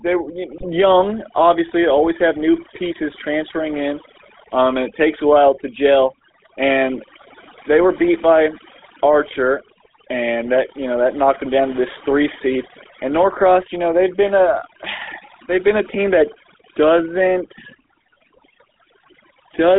they were young, obviously, always have new pieces transferring in, um, and it takes a while to gel. And they were beat by Archer, and that you know that knocked them down to this three seed. And Norcross, you know, they've been a they've been a team that doesn't